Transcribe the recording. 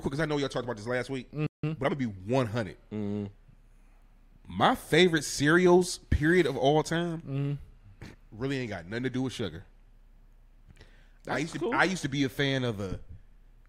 quick because I know y'all talked about this last week. Mm-hmm. But I'm gonna be 100. Mm-hmm. My favorite cereals, period of all time, mm-hmm. really ain't got nothing to do with sugar. That's I used cool. to I used to be a fan of the